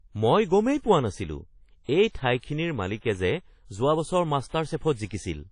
মই গমেই পোৱা নাছিলো এই ঠাইখিনিৰ মালিকে যে যোৱা বছৰ মাষ্টাৰছেফত জিকিছিল!